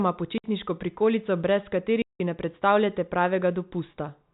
počitniško prikolico, brez katerih si ne predstavljate pravega dopusta?